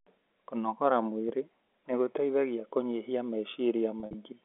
Kũnogora mwĩri nĩ gũteithagia kũnyihia meciria maingĩ.